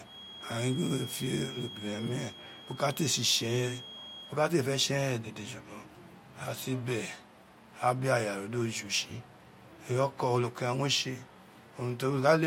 o gin wéé fe onobiren miren, bo ka te si tse eren bo ka te fe tse eren jubogho, da si be a be ayia ro dọ juts eyi ọkọ ọlọkenen wo tse urun to ka